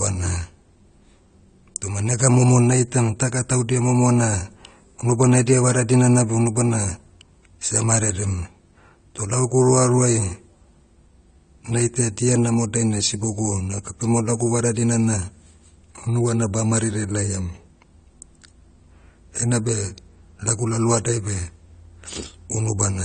unubana. Toma nega momo naitam taga taudia momo na, unubana edia vara dinana beh unubana, seh marerem. Toh laugu roaroai, naita dia namo dainai sibogu naga bema lagu vara dinana, unubana ba marere laiam. Enabe, lagu lalohadai beh, unubana.